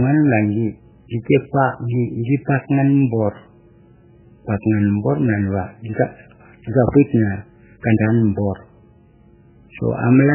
malann gi ve be kapo wit na kanda mi bar. so a malan